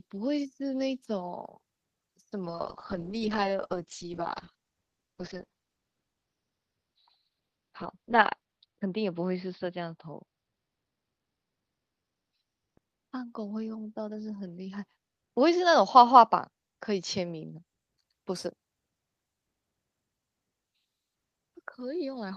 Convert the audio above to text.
不会是那种什么很厉害的耳机吧？不是，好，那肯定也不会是摄像头，办公会用到，但是很厉害，不会是那种画画板可以签名的，不是，可以用来